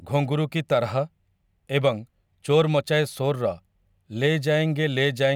'ଘୁଙ୍ଗରୁ କି ତରହ' ଏବଂ 'ଚୋର୍‌ ମଚାଏ ଶୋର୍‌'ର 'ଲେ ଜାୟେଙ୍ଗେ ଲେ